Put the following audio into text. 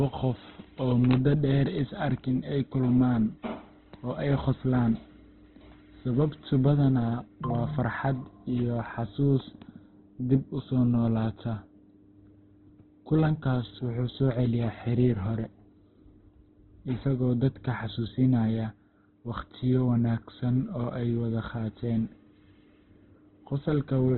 gof oo muda deer isarkin ay kulman oo ay qoslan sawabto badana wa farhat iyo hasus dib usonolata, kulankas wuxu soceliya xarir hore, isago dadka hasusinaya wagtiyadodi wanagsan oo ay wada gateen, qosolka